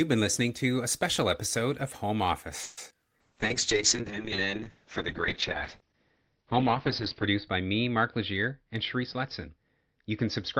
been listening to a special episode of Home Office. Thanks, Jason and Milen, for the great chat. Home Office is produced by me, Mark Legier, and Sharice Letson. You can subscribe